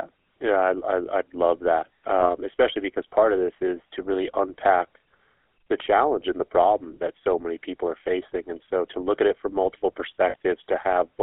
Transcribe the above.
at. Yeah, I, I, would love that, um, especially because part of this is to really unpack the challenge and the problem that so many people are facing. And so to look at it from multiple perspectives, to have